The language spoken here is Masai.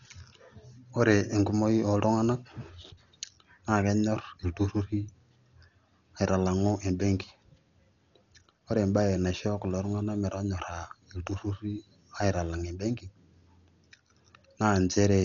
Oore enkumou oltung'anak naa kenyor iltururi aitalang'u embenki. Oore embaye naisho kulo tung'anak metonyora iltururi aitalang embenki, naa inchere